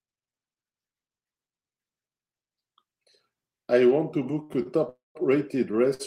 I want to book a top-rated